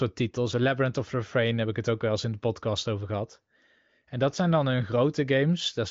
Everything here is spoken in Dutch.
soort titels. Labyrinth of Refrain heb ik het ook wel eens in de podcast over gehad. En dat zijn dan hun grote games. Daar